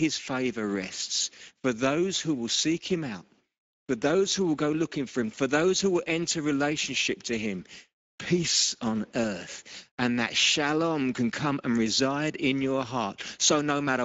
his favor rests, for those who will seek him out, for those who will go looking for him, for those who will enter relationship to him. Peace on earth, and that shalom can come and reside in your heart. So, no matter